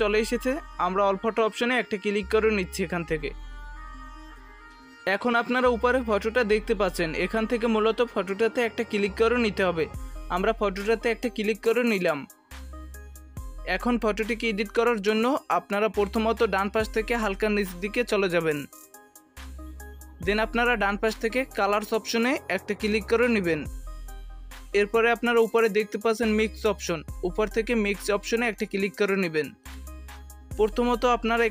চলে এসেছে আমরা অল্পটা অপশনে একটা ক্লিক করে নিচ্ছি এখান থেকে এখন আপনারা উপরে ফটোটা দেখতে পাচ্ছেন এখান থেকে মূলত ফটোটাতে একটা ক্লিক করে নিতে হবে আমরা ফটোটাতে একটা ক্লিক করে নিলাম এখন ফটোটিকে এডিট করার জন্য আপনারা প্রথমত ডান পাশ থেকে হালকা নিচ দিকে চলে যাবেন দেন আপনারা ডান পাশ থেকে কালার্স অপশনে একটা ক্লিক করে নেবেন এরপরে আপনারা উপরে দেখতে পাচ্ছেন মিক্স অপশন উপর থেকে মিক্স অপশনে একটা ক্লিক করে নেবেন প্রথমত আপনারা